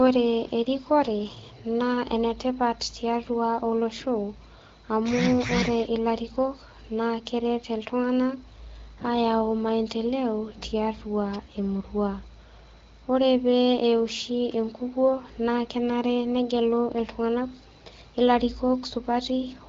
Ore erikore naa enetipat tiatua olosho amu ore ilarikok naa keret iltunganak ayau maendeleo tiatua emurua .Ore pee eoshi enkukuo naa kenare negelu iltunganak ilarikok supati